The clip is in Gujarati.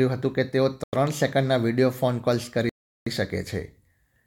હતું કે તેઓ ત્રણ સેકન્ડના વિડીયો ફોન કોલ્સ કરી શકે છે